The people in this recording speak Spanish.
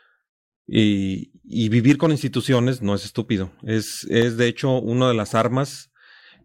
Y, vivir con instituciones no es estúpido. Es, es de hecho una de las armas